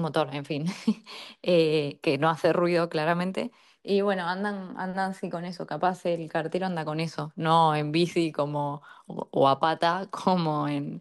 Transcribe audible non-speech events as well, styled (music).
motor, en fin, (laughs) Eh, que no hace ruido claramente. Y bueno, andan, andan sí con eso, capaz el cartero anda con eso, no en bici como, o, o a pata (laughs) como en,